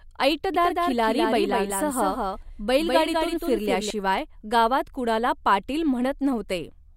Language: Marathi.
ऐटदार खिलारी बैलांसह बैलगाडीतून फिरल्याशिवाय गावात कुणाला पाटील म्हणत नव्हते.